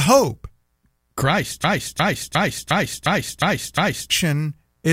hope? Christ. resurrection